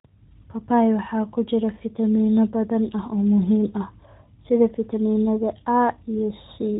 Papaya waxaa ku jira fitamiino badan oo muhiim ah, sida fiitamiinada A iyo C,